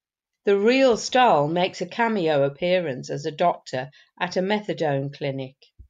The real Stahl makes a cameo appearance as a doctor at a methadone clinic.